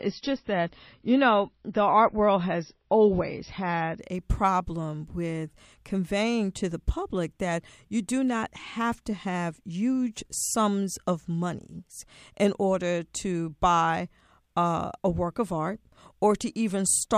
It's just that, you know, the art world has always had a problem with conveying to the public that you do not have to have huge sums of monies in order to buy uh, a work of art or to even start